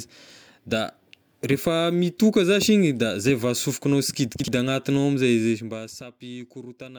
da rehefa mitoka zashy igny da zay vao asofokagnao sikidikidy agnatiny ao amizay izy mba sy ampy korota